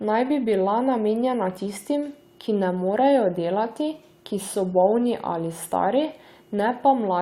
naj bi bila namenjena tistim, ki ne morejo delati, ki so bolni ali stari, ne pa